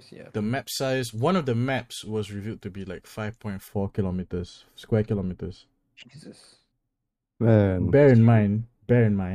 Yeah. The map size, one of the maps was revealed to be like 5.4 kilometers, square kilometers. Jesus. Man. Bear in mind, bear in mind,